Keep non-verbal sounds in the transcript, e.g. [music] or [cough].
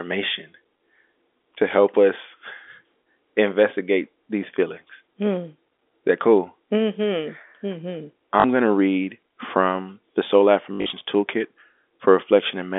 affirmation to help us [laughs] investigate these feelings. Hmm. That cool. Mm-hmm. Mm-hmm. I'm gonna read from the SOL Affirmations Toolkit for Reflection and